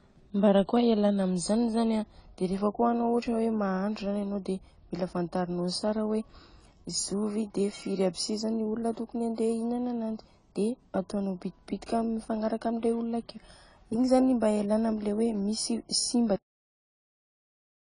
Mbarakôa ialanô amizany zany an dia Rehefa kôa anô ka hoe mahandro zany anô dia mila fantarinô tsara hoe zovy dia firy aby si zany olona tokony handeha ihinana ananjy, dia atônô bitika mifagnaraka amin'ny le olona akeo. Igny zany mba elana amin'ny le hoe simba